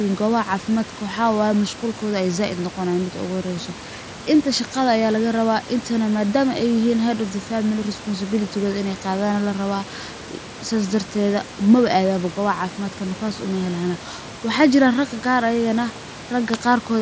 uteegin gobaha caafimaadka waxay waye mashqulkoda aya zaaid noqonaya mid ogu horeyso, inta shaqda aya laga raba, inta madama ay yihiin dad faamili responsibilitikod inay inay qadaan aya lagaraba Sidaas dartedda maba aadano gobaha caafimaadka nafas uma helaano. Waxa jiraan raga qaar